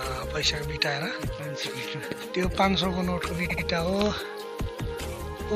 पैसाको बिटा हेर त्यो पाँच सौको नोटको बिटा हो